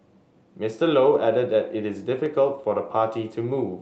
Mister Low added that it is difficult for the party to move